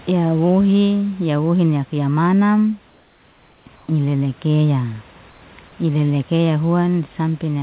Ya wohi ya wohi yak manam ilele keya, ilele keya huan sampe